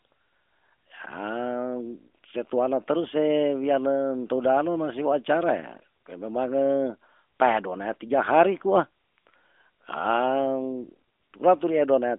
yah se tuana teruse wianeng toudanou nase waacarae pememange pedone tiga hari kua ah tumlah tu dinia donea